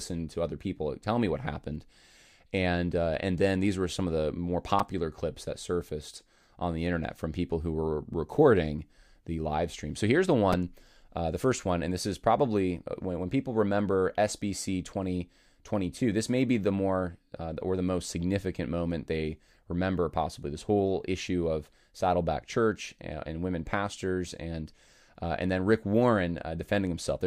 listen to other people tell me what happened, and uh, and then these were some of the more popular clips that surfaced on the internet from people who were recording the live stream. So here's the one, uh, the first one, and this is probably uh, when, when people remember SBC 2022. This may be the more or the most significant moment they remember possibly this whole issue of Saddleback Church and, and women pastors and uh, and then Rick Warren uh, defending himself. There's